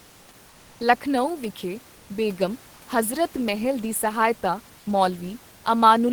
ਲਖਨਊ ਵਿਖੇ ਬੇਗਮ ਹਜ਼ਰਤ ਮਹਿਲ ਦੀ ਸਹਾਇਤਾ ਮੌਲਵੀ ਅਮਾਨੁੱਲਾ